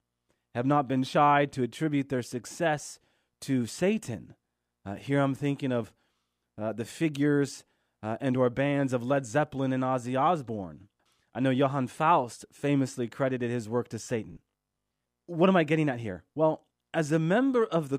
have not been shy to attribute their success to Satan. Uh, here I'm thinking of uh, the figures uh, and or bands of Led Zeppelin and Ozzy Osbourne. I know Johann Faust famously credited his work to Satan. What am I getting at here? Well, as a member of the